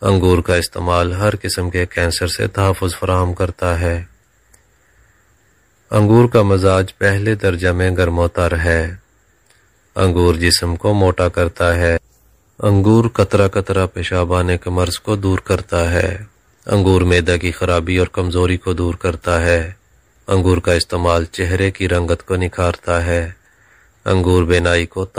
अंगूर का इस्तेमाल हर किस्म के कैंसर से तहफ़ फराहम करता है अंगूर का मजाज पहले दर्जा में गर्मोतर है अंगूर जिसम को मोटा करता है अंगूर कतरा कतरा पेशाब आने के मर्ज को दूर करता है अंगूर मैदा की खराबी और कमज़ोरी को दूर करता है अंगूर का इस्तेमाल चेहरे की रंगत को निखारता है अंगूर बेनाई को